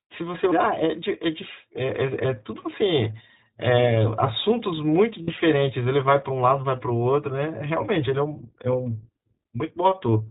se você olhar, é, di- é, dif- é, é- é tudo assim, é, assuntos muito diferentes. Ele vai para um lado, vai para o outro, né? Realmente, ele é um, é um muito bom ator.